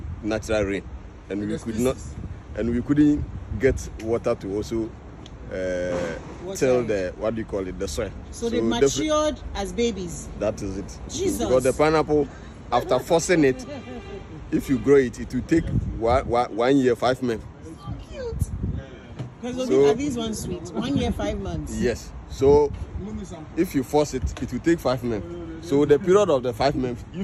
natural rain and we could not and we couldn't get water to also uh, tell the what do you call it the soil. So, so they matured as babies. That is it. Jesus. Because the pineapple, after forcing it, if you grow it, it will take one, one year five months. So cute. Because so, are these ones sweet? One year five months. Yes. So if you force it, it will take five months. So the period of the five months, if